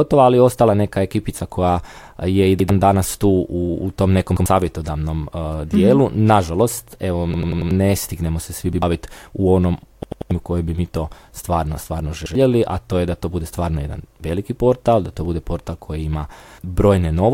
gotova, ali ostala neka ekipica koja je i dan danas tu u, u tom nekom savjetodavnom uh, dijelu. Mhm. Nažalost, evo, ne stignemo se svi baviti u onom obimu koji bi mi to stvarno, stvarno željeli, a to je da to bude stvarno jedan veliki portal, da to bude portal koji ima brojne